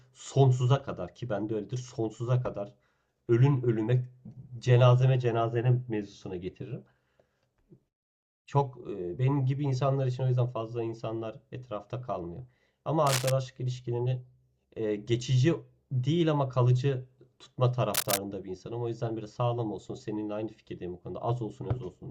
sonsuza kadar ki bende öyledir sonsuza kadar ölün ölüme cenazeme cenazene mevzusuna getiririm. Çok e, benim gibi insanlar için o yüzden fazla insanlar etrafta kalmıyor. Ama arkadaşlık ilişkilerini e, geçici değil ama kalıcı tutma taraftarında bir insanım. O yüzden biraz sağlam olsun. Seninle aynı fikirdeyim bu konuda. Az olsun öz